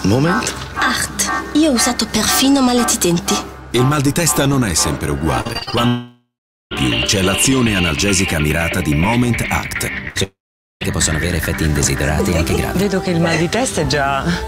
Moment? Art. Io ho usato perfino denti. Il mal di testa non è sempre uguale. Quando più, c'è l'azione analgesica mirata di Moment Act. Sono che possono avere effetti indesiderati e anche gravi. Vedo che il mal di testa è già...